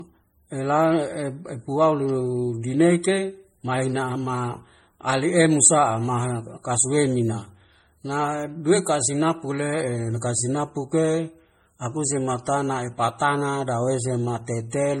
elaun e upawau lenu dineke maina ama aliemu sa'a maha kasuwemina nga duwe kasinapu le e'nakasinapuk ke akuse matana'e patana da'awesi matetelu